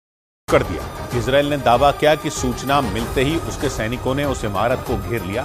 कर दिया इसराइल ने दावा किया कि सूचना मिलते ही उसके सैनिकों ने उस इमारत को घेर लिया